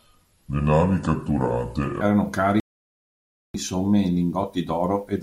Le navi catturate erano cariche somme in lingotti d'oro e